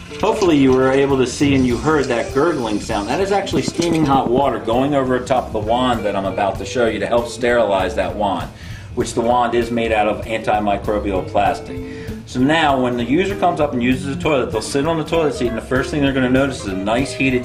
Hopefully you were able to see and you heard that gurgling sound. That is actually steaming hot water going over top of the wand that I'm about to show you to help sterilize that wand which the wand is made out of antimicrobial plastic. So now when the user comes up and uses the toilet, they'll sit on the toilet seat and the first thing they're going to notice is a nice heated